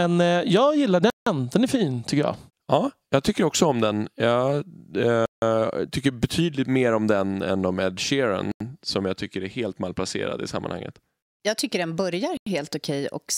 Men jag gillar den. Den är fin, tycker jag. Ja, jag tycker också om den. Jag eh, tycker betydligt mer om den än om Ed Sheeran som jag tycker är helt malplacerad i sammanhanget. Jag tycker den börjar helt okej och